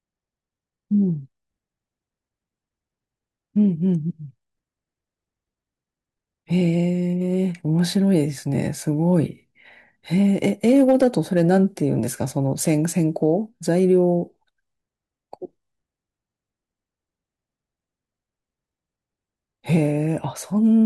うんうんうんへえ、面白いですね。すごい。へえ、え、英語だとそれなんて言うんですかその先、先行材料。へえ、あ、そん